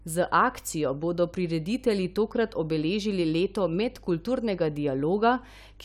Z akcijo bodo prireditelji tokrat obeležili leto medkulturnega dialoga,